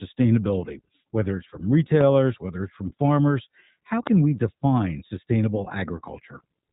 sustainability, whether it's from retailers, whether it's from farmers. How can we define sustainable agriculture?